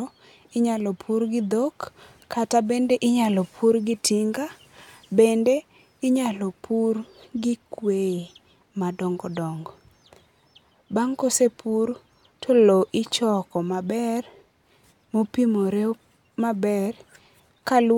inyalo pur gi dhok kata bende inyalo pur gi tinga bende inyalo pur gi kwe madongo dongo. Bang' ka osepur to lowo ichoko maber mopimore maber